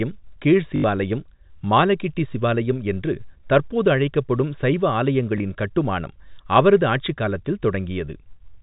கீழ் சிவாலயம், மாலகிட்டி சிவாலயம் என்று தற்போது அழைக்கப்படும் சைவ ஆலயங்களின் கட்டுமானம் அவரது ஆட்சிக் காலத்தில் தொடங்கியது.